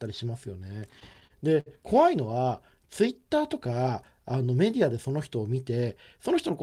たりしますよね。で、怖いのはツイッターとかあのメディアでその人を見て、その人の